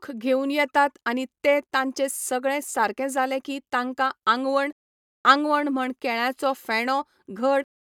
घेवन येतात आनी तें ताचें सगळें सारकें जालें की तांकां आंगवण, आंगवण म्हण केळ्यांचो फेणो, घड